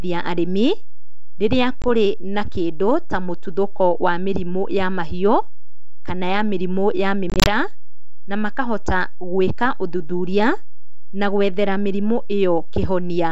arĩmi rĩrĩa kũrĩ na kĩndũ ta mũtuthoko wa mahiũ kana ya mĩrimũ ya mĩmera na makahota gwĩka ũthuthuria na gwethera mĩrimũ ĩyo kĩhonia.